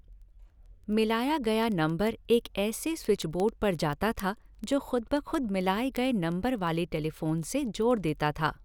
मिलाया गया नंबर एक ऐसे स्विचबोर्ड पर जाता था जो ख़ुदबख़ुद मिलाये गए नंबर वाले टेलिफ़ोन से जोड़ देता था।